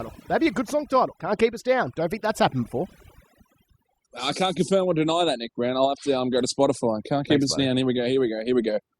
That'd be a good song title. Can't keep us down. Don't think that's happened before. I can't confirm or deny that, Nick Brown. I'll have to um, go to Spotify. Can't keep Thanks, us buddy. down. Here we go. Here we go. Here we go.